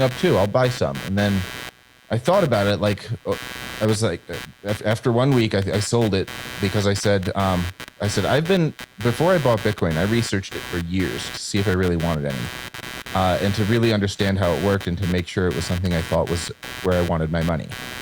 up too. I'll buy some." And then I thought about it like uh, I was like uh, after one week I, I sold it because I said um, I said I've been before I bought Bitcoin, I researched it for years to see if I really wanted any. Uh, and to really understand how it worked and to make sure it was something I thought was where I wanted my money.